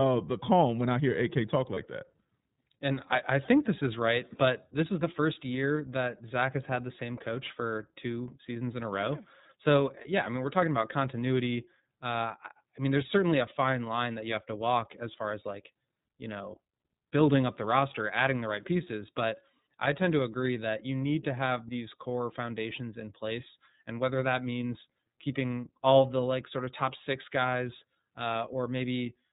uh, the calm when I hear AK talk like that. And I, I think this is right, but this is the first year that Zach has had the same coach for two seasons in a row. Yeah. So, yeah, I mean, we're talking about continuity. Uh, I mean, there's certainly a fine line that you have to walk as far as like, you know, building up the roster, adding the right pieces. But I tend to agree that you need to have these core foundations in place. And whether that means keeping all of the like sort of top six guys uh, or maybe